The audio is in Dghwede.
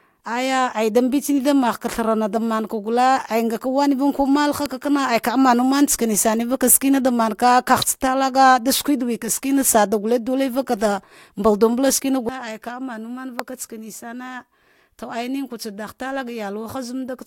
Aya adambetsen da maka thana da manka gule ngaka mene kamanu manka tsoma sane kakaghtsa tala ga skwe da weka skene sada gule dole vakada mba idu mbal ai ka manumanvaka sane sane ta le ne kwe tsa dagh talaka yalwa, haz mandtsa